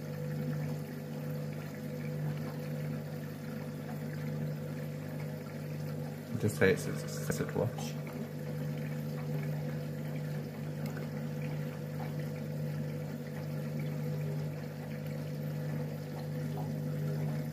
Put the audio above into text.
just say it's a censored watch.